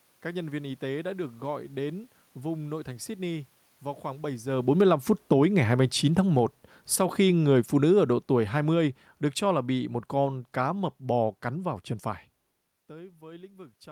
Các nhân viên y tế đã được gọi đến vùng nội thành Sydney vào khoảng 7 giờ 45 phút tối ngày 29 tháng 1 sau khi người phụ nữ ở độ tuổi 20 được cho là bị một con cá mập bò cắn vào chân phải. Tới với lĩnh vực chăm